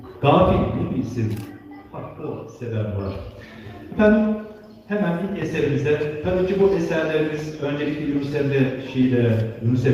Gafil bir isim hakkı seven var. Efendim hemen ilk eserimize, tabii ki bu eserlerimiz öncelikle Yunus Emre şiirlere, Yunus